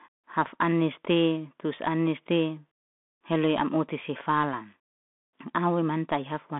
hafaniste tu aniste heloy am uti si falam, am aha'oi mantai hafwa